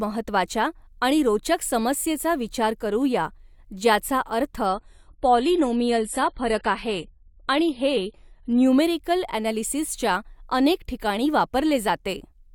महत्त्वाच्या आणि रोचक समस्येचा विचार करूया ज्याचा अर्थ पॉलीनोमियलचा फरक आहे आणि हे न्यूमेरिकल ॲनॕलिसिसच्या अनेक ठिकाणी वापरले जाते.